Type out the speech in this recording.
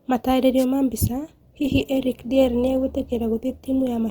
Mataririo ma mbica, Hihi Eric Dier nieguitikira gũthii timu ya